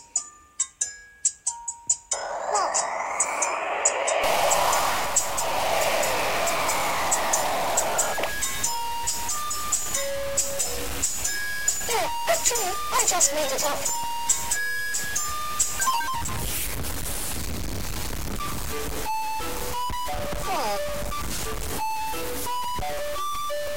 Yeah, actually, I just made it up.